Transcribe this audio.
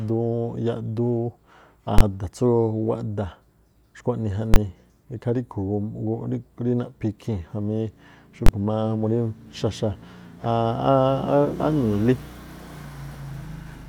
yaꞌduun yaꞌduu ada̱ tsú wádaa̱ xkua̱nii jaꞌnii. Ikhaa ríꞌkhu̱ naꞌphi̱ ikhii̱n jamí xúꞌkhu̱ má murí xaxa̱ áꞌŋi̱i̱lí.